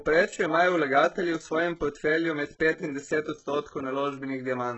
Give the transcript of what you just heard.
povprečju imajo vlagatelji v svojem portfelju med pet in deset odstotkov naložbenih